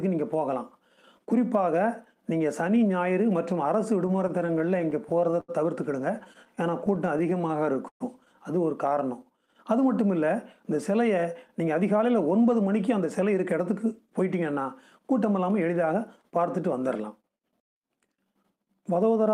இதுக்கு நீங்கள் போகலாம் குறிப்பாக நீங்கள் சனி ஞாயிறு மற்றும் அரசு விடுமுறை தினங்களில் இங்கே போகிறத தவிர்த்துக்கிடுங்க ஏன்னா கூட்டம் அதிகமாக இருக்கும் அது ஒரு காரணம் அது மட்டும் இல்லை இந்த சிலையை நீங்கள் அதிகாலையில் ஒன்பது மணிக்கு அந்த சிலை இருக்க இடத்துக்கு போயிட்டீங்கன்னா கூட்டம் இல்லாமல் எளிதாக பார்த்துட்டு வந்துடலாம் வதோதரா